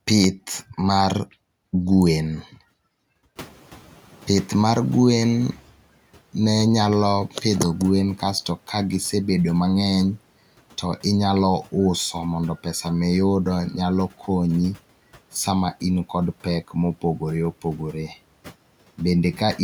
pith mar gwen. Pith mar gwen ne nyalo pidho gwen kasto ka gisebedo mang'eny to inyalo uso mondo pesa miyudo nyalo konyi sama in kod pek mopogore opogore. Bende ka